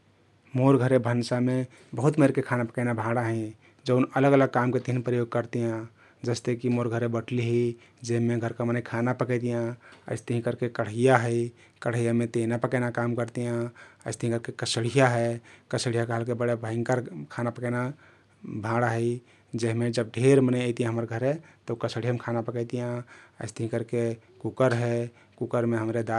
मोर घरे भान्सामे बहुत मेरके खाना पकैना भाँडा हँइ जउन अलग अलग कामके तहिन प्रयोग करतियाँ । जस्ते कि मोर घरे बटुली हइ जेहमे घरका मनै खाना पकैतियाँ । अइस्तहिं करके कढैया हइ । कढैयामे तेना पकैना काम करतियाँ । अइस्तहिं करके कसढीया हे । कसढीया कहलके बडे भयंकर खाना पकैना भाँडा हइ जेहमे जब ढेर मनै अइतिया हम्मर घर तउ कसढीयम खाना पकैतियाँ । अइस्तहिं करके कुकर हे । कुकरमे हम्रे